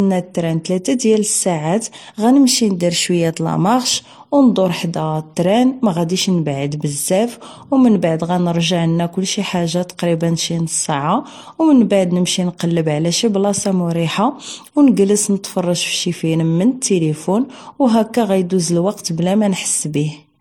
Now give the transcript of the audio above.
التران تلاتة ديال الساعات غنمشي ندير شوية لامارش و ندور حدا التران ماغاديش نبعد بزاف و من بعد غنرجع ناكل شيحاجة تقريبا شي نص ساعة و منبعد نمشي نقلب على شي بلاصة مريحة نتفرج فشي فيلم من التلفون و هكا غيدوز الوقت بلا مانحس بيه